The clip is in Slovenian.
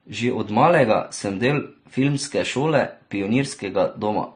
Že od malega sem del filmske šole Pionirskega doma.